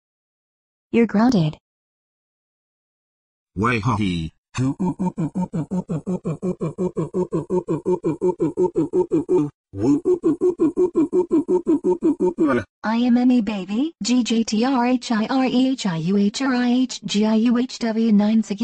You're grounded. Wahahi. I am Emmy Baby. GJTRHIREHIUHRIHGIUHW9 Sagate